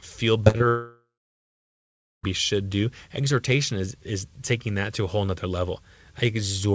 feel better maybe should do. Exhortation is is taking that to a whole nother level. I exhort